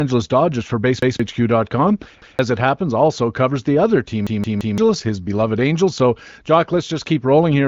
Angeles Dodgers for BaseballHQ.com and, as it happens, also covers the other team in Los Angeles, his beloved Angels. So, Jock, let's just keep rolling here